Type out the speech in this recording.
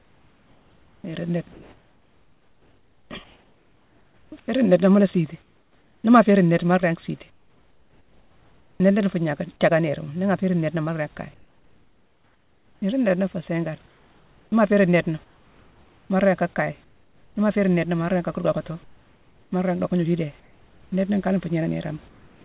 Niir nniidena: mu féérine nniidena, mu la siiti. Ni ma féérine nniidena, ma ringi siiti. Nniidena nfu-gna-thiacka niirma. Ni ma féérine nniidena, ma ringi kaye. Niir nniidena nféé siingane. Ni ma féérine nniidena, ma ringi ka kaye; ni ma féérine nniidena, ma ringi ka dhockatu, ma ringi docka gnoju idéé. Nniidena, nka la nfuu gnéné niiroma